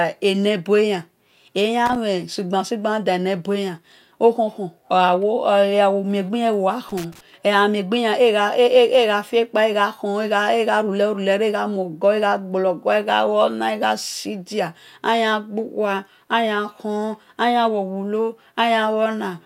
eboyan ena mhen shi-gban-shigbon mhen iboan okho-khon o a wo khon egha mie gbi an egba khon egha rule yo rule re egha muogo agha shui dia aya wulo aya